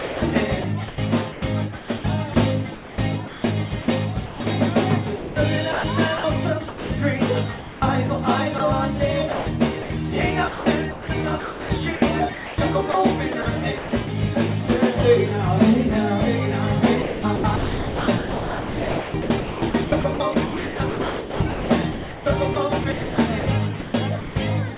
Chuck